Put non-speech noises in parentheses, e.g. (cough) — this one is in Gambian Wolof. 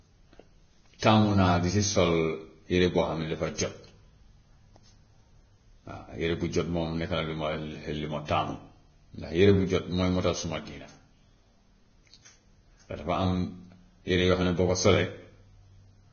taamu naa di si sol yére boo xam ne dafa jot, waa yére bu jot moom nekk na li ma li ma taamu, ndax yére bu jot mooy motal suma diine (noise) te dafa am yére yoo xam ne boo ko solee